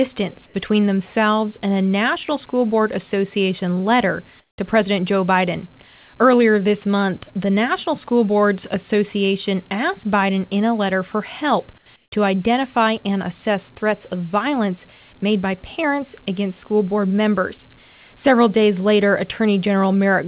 distance between themselves and a National School Board Association letter to President Joe Biden. Earlier this month, the National School Boards Association asked Biden in a letter for help to identify and assess threats of violence made by parents against school board members. Several days later, Attorney General Merrick